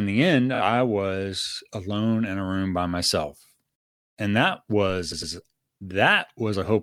the end, I was alone in a room by myself. And that was that was a